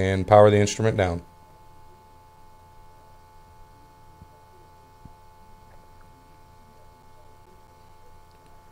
and power the instrument down.